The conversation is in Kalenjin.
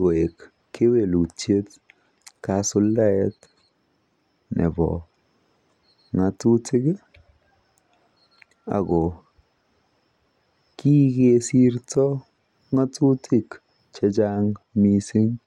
kikoek keweluttiet kasuldaet nebo ng'atutik ako kikesirto ng'atutik chechang mising